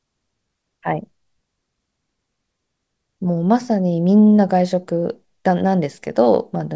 はい。もうまさにみんな外食だなんですけど、まあ、で